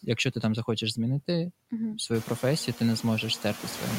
Якщо ти там захочеш змінити uh-huh. свою професію, ти не зможеш стерти своє